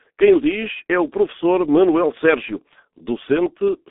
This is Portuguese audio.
Quem o diz é o professor Manuel Sérgio, docente,